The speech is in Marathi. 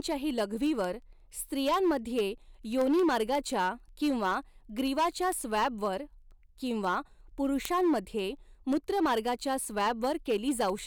लघवीवर, स्त्रियांमध्ये योनिमार्गाच्या किंवा ग्रीवाच्या स्वॅबवर किंवा पुरुषांमध्ये मूत्रमार्गाच्या स्वॅबवर केली जाऊ